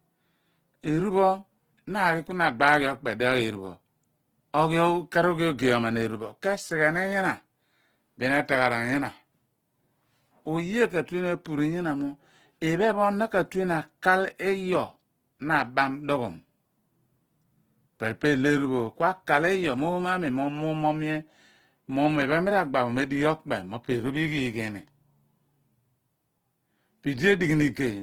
eeru pho na aghi ku agba ghi okpe dighaagh eeru pho oghi okaragh ogay oman eeru puo ke sighe ni nyina bin etagheran nyina uye ka tue ni apuni nyina mo iphan pho na ta tue ni akae iyo abam dughum po ipe elo eani pho ku akal iyo mo oomo ami mughum mo mi ghen mi ra gba ku erighe okpe po emi pho ighugh imi poli edi edighi ni igay